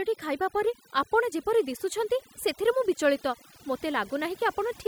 ଖାଇବା ପରେ ଆପଣ ଯେପରି ଦିଶୁଛନ୍ତି, ସେଥିରେ ମୁଁ ବିଚଳିତ। ମୋତେ ଲାଗୁନାହିଁ କି ଆପଣ